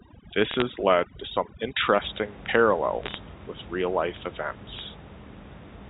This has led to some interesting parallels with real-life events.